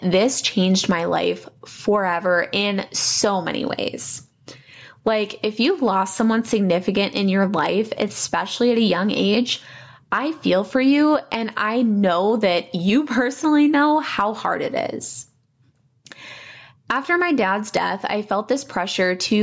this changed my life forever in so many ways. Like, if you've lost someone significant in your life, especially at a young age, I feel for you and I know that you personally know how hard it is. After my dad's death, I felt this pressure to